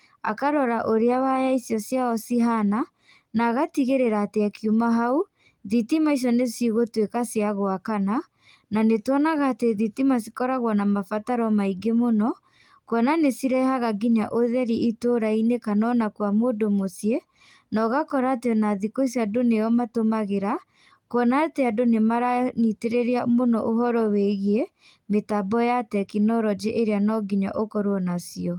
akarora ũrĩa waya icio ciao ciahana, na agatigĩrĩra atĩ akiuma hau, thitima icio nĩ cigũtuĩka cia gwakana. Na nĩ tuonaga atĩ thitima cikoragwo na mabataro maingĩ mũno, kuona nĩ cirehaga nginya ũtheri itũũra-inĩ kana ona kwa mũndũ mũciĩ, na ũgakora atĩ ona thikũ ici andũ nĩo matũmagĩra, kuona atĩ andũ nĩ maranyitĩrĩria mũno ũhoro wĩgiĩ, mĩtambo ya tekinoronjĩ ĩrĩa no nginya ũkorwo na cio.